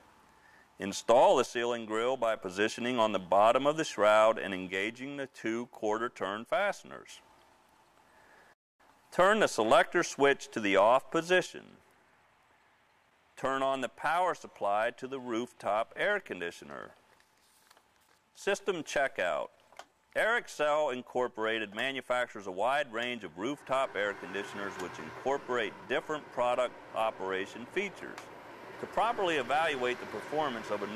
Install the ceiling grill by positioning on the bottom of the shroud and engaging the two quarter turn fasteners. Turn the selector switch to the off position. Turn on the power supply to the rooftop air conditioner. System checkout. Airxcel Incorporated manufactures a wide range of rooftop air conditioners which incorporate different product operation features. To properly evaluate the performance of a